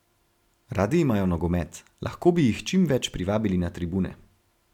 Radi imajo nogomet, lahko bi jih čim več privabili na tribune.